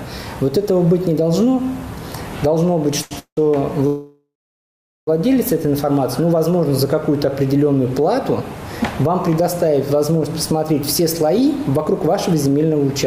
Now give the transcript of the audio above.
Вот этого быть не должно. Должно быть, что владелец этой информации, ну, возможно, за какую-то определенную плату, вам предоставит возможность посмотреть все слои вокруг вашего земельного